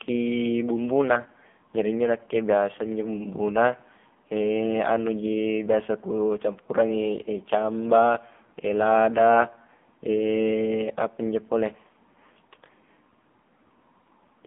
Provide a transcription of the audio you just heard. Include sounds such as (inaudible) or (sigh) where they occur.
bajuki bumbuna, jari injo nakke biasa injo bumbuna (hesitation) anuji biasa kucampurangi, (hesitation) camba (hesitation) lada (hesitation) apa injo pole